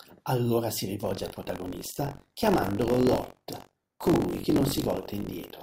Allora si rivolge al protagonista chiamandolo Lot, Colui che non si volta indietro.